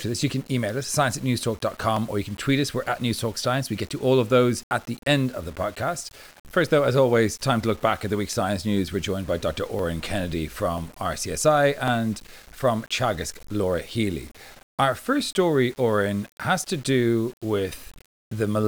with us, you can email us, science at newstalk.com, or you can tweet us. We're at Newstalk Science. We get to all of those at the end of the podcast. First, though, as always, time to look back at the week's science news. We're joined by Dr. Oren Kennedy from RCSI and from Chagask, Laura Healy. Our first story, Oren, has to do with the